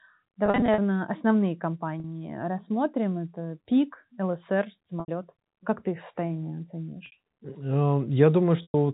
Давай, наверное, основные компании рассмотрим. Это ПИК, ЛСР, самолет. Как ты их состояние оцениваешь? Э, я думаю, что в